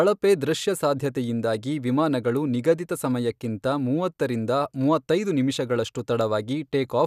ಕಳಪೆ ದೃಶ್ಯಸಾಧ್ಯತೆಯಿಂದಾಗಿ ವಿಮಾನಗಳು ನಿಗದಿತ ಸಮಯಕ್ಕಿಂತ ಮೂವತ್ತರಿಂದ ಮೂವತ್ತೈದು ನಿಮಿಷಗಳಷ್ಟು ತಡವಾಗಿ ಟೇಕ್